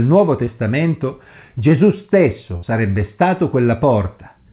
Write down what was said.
Nuovo Testamento, Gesù stesso sarebbe stato quella porta